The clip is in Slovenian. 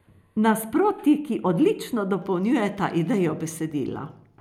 Nasprotji, ki odlično dopolnjujeta idejo besedila.